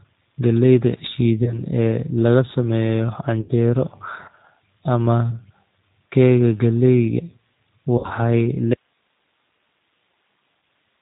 galeeyda shidan ee laga sameeyo canjeero ama keeka, waxaa aay